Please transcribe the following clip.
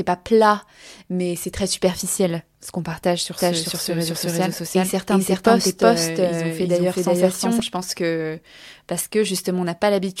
pas plat, mais c'est très superficiel ce qu'on partage sur ce, sur ce réseau social. Et certains de tes posts, euh, ils ont fait d'ailleurs sensation, je pense que parce que justement on n'a pas l'habitude